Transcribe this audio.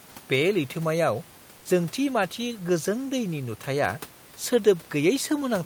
बे लैथोमायाव जोंथि-माथि गोजों दैनि नुथाइया सोदोब गैयै सोमोनांथाव!